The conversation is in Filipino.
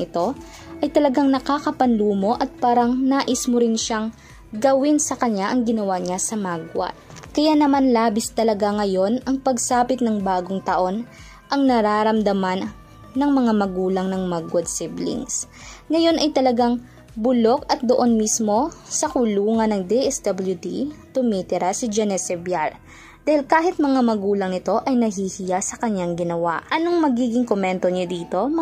ito, ay talagang nakakapanlumo at parang nais mo rin siyang gawin sa kanya ang ginawa niya sa Magwa. Kaya naman labis talaga ngayon ang pagsapit ng bagong taon ang nararamdaman ng mga magulang ng Magwad siblings. Ngayon ay talagang bulok at doon mismo sa kulungan ng DSWD tumitira si Janesse Biar dahil kahit mga magulang nito ay nahihiya sa kanyang ginawa. Anong magiging komento niyo dito